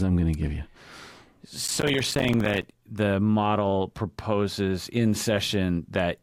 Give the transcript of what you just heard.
I'm going to give you. So you're saying that the model proposes in session that